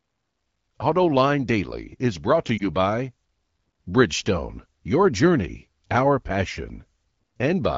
AutoLine Daily is brought to you by Bridgestone, your journey, our passion, and